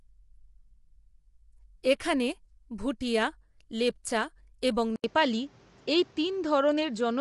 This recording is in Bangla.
এখানে ভুটিয়া, লেপচা এবং নেপালী এই তিন ধরনের